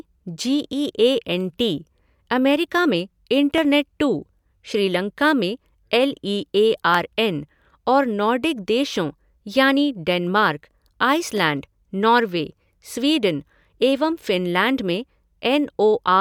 ji E A N T, America में internet two, Sri Lanka में L E A R N और Nordic देशों यानी डेनमार्क, आइसलैंड, नॉर्वे, स्वीडन एवं फ़िनलैंड में एन ओ आर